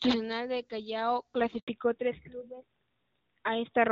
Constitucional del Callao clasificó tres clubes a esta